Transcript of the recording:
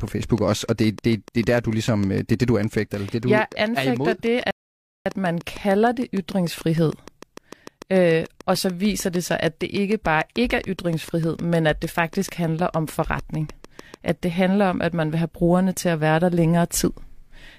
på Facebook også, og det, det, det er der, du ligesom, øh, det er det, du anfægter, eller det, du Jeg anfægter er imod. det, at man kalder det ytringsfrihed. Øh, og så viser det sig, at det ikke bare ikke er ytringsfrihed, men at det faktisk handler om forretning. At det handler om, at man vil have brugerne til at være der længere tid.